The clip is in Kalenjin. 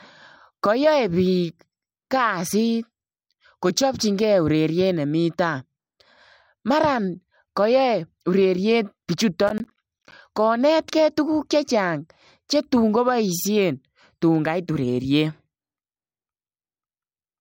koyae biik kasiit kochapchiinkei ureriet nemii taa maran kayame ureriet bichutoon konetikei tuguuk chechaang ko tuun kobaisheen tuun kaiit ureriet.